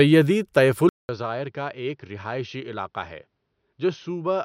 سیدی طیفو الجزائر کا ایک رہائشی علاقہ ہے جو صوبہ